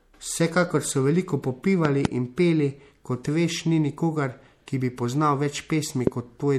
Vsekakor so veliko popivali in peli, kot veš, ni nikogar, ki bi poznal več pesmi kot tvoj